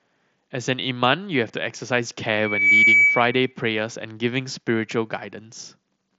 as an imam you have to exercise care when leading Friday prayers and giving spiritual guidance